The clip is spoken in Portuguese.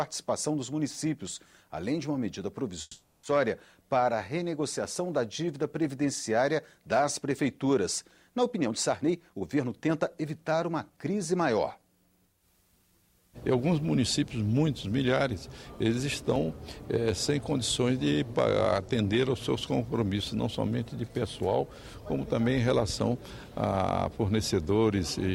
Participação dos Municípios, além de uma medida provisória para a renegociação da dívida previdenciária das prefeituras. Na opinião de Sarney, o governo tenta evitar uma crise maior e alguns municípios, muitos, milhares, eles estão é, sem condições de atender aos seus compromissos, não somente de pessoal, como também em relação a fornecedores e